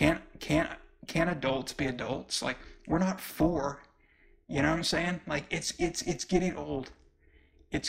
Can't, can't, can adults be adults? Like we're not four. You know what I'm saying? Like it's, it's, it's getting old. It's